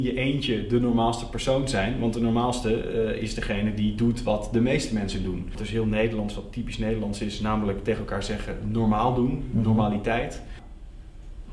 je eentje de normaalste persoon zijn. Want de normaalste eh, is degene die doet wat de meeste mensen doen. Het is heel Nederlands, wat typisch Nederlands is. Namelijk tegen elkaar zeggen normaal doen, normaliteit.